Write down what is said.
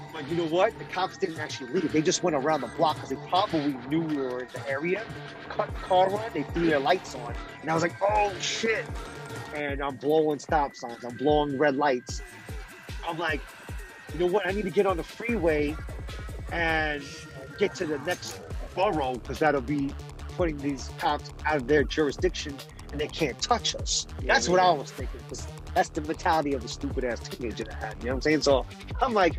you know what? The cops didn't actually leave. They just went around the block because they probably knew we were in the area. Cut the car on, they threw their lights on. And I was like, oh shit. And I'm blowing stop signs, I'm blowing red lights. I'm like, you know what? I need to get on the freeway and get to the next borough because that'll be putting these cops out of their jurisdiction and they can't touch us. Yeah, That's yeah. what I was thinking. Because that's the mentality of a stupid ass teenager that had. You know what I'm saying? So I'm like,